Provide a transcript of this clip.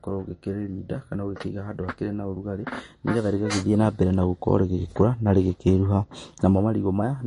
ũgakorwo ũgĩkĩrĩrinda kana ũgĩkĩiga handũ hakĩrĩ na ũrugarĩ nĩgetha rĩgagĩthĩĩ nambere na gũkorwo rĩgĩkũra na rĩkĩruha. Namo marigũ maya